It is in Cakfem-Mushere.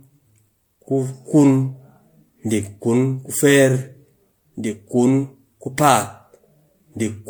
ku kun, dik kun ku feer, dik kun ku paat, dik